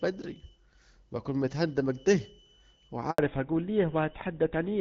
بدري واكون متهندم اكده واعرف هجول ايه وهتحدد عن